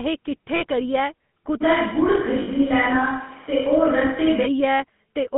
किट्ठे करियै कुतै गुड़ खरीदी लैना ते ओह् रस्तै बेहियै ते